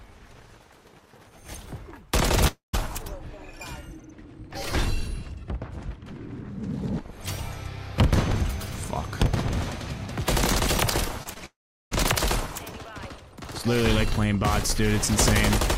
playing bots, dude. It's insane.